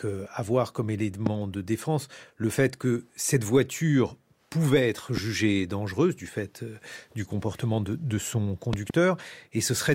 euh, avoir comme élément de défense le fait que cette voiture pouvait être jugée dangereuse du fait euh, du comportement de, son conducteur, et ce serait